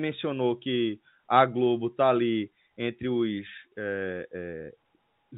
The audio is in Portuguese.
mencionou que a Globo está ali entre os é, é,